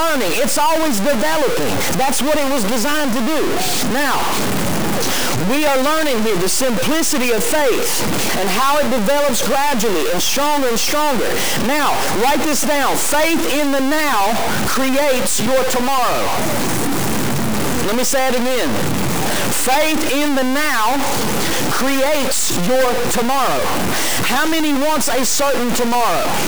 learning. It's always developing. That's what it was designed to do. Now, we are learning here the simplicity of faith and how it develops gradually and stronger and stronger. Now, write this down faith in the now creates your tomorrow. Let me say it again faith in the now creates your tomorrow. How many wants a certain tomorrow?